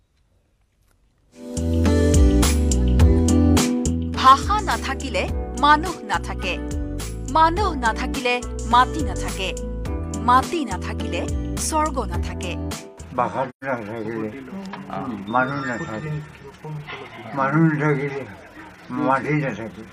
ভাষা নাথাকিলে মানুহ নাথাকে মানুহ নাথাকিলে মাটি নাথাকে মাটি নাথাকিলে স্বৰ্গ নাথাকে ভাষাটো নাথাকিলে মানুহ নাথাকে মানুহ নাথাকিলে মাটি নাথাকে